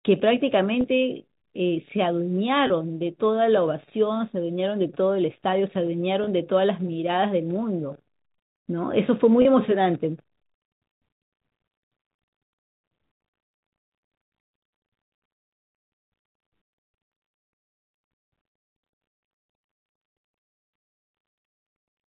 que prácticamente eh, se adueñaron de toda la ovación, se adueñaron de todo el estadio, se adueñaron de todas las miradas del mundo, ¿no? Eso fue muy emocionante.